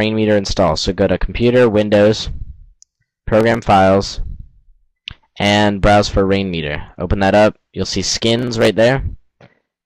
Rainmeter install. So go to Computer, Windows, Program Files, and browse for Rainmeter. Open that up. You'll see skins right there,